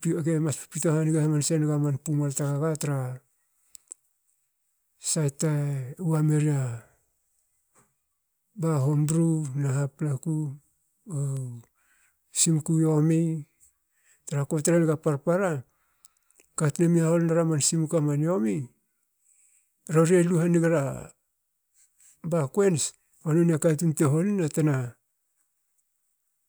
A ge mas pito hange hamanse nga man pumal tgaga tra sait te wa mera ba hombru. na ha paplaku. simku u yomi tra ha ko trenga parpara katun me haholin era man simku aman yomi. rori e lu hanige ra ba coins. ba noni a katun te holne te na